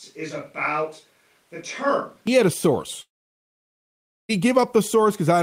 is about the term. He had a source. he give up the source? Because I